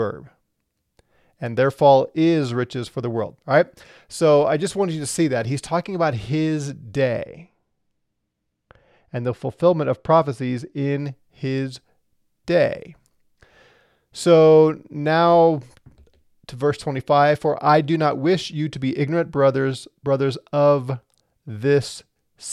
verb. And their fall is riches for the world. All right. So I just wanted you to see that. He's talking about his day and the fulfillment of prophecies in his day. So now to verse 25 for I do not wish you to be ignorant brothers brothers of this